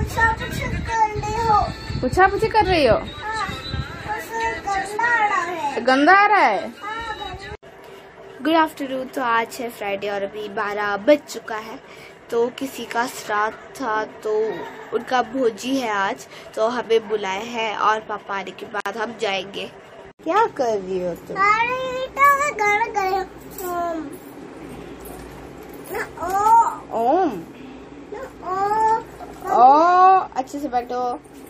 पूछा पूछी कर रही हो पूछा पूछी कर रही हो गंदा आ रहा है गुड आफ्टरनून तो आज है फ्राइडे और अभी बारह बज चुका है तो किसी का श्राद्ध था तो उनका भोजी है आज तो हमें बुलाया है और पापा आने के बाद हम जाएंगे क्या कर रही हो तुम ओम ओ अच्छे से बैठो